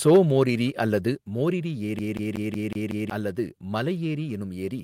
so Moriri அல்லது மோரிரீ ஏரி அல்லது 'மலை ஏரி' எனும் ஏரி